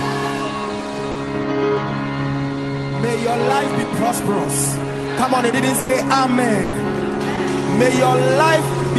prosperous. Come on, he didn't say amen. May your life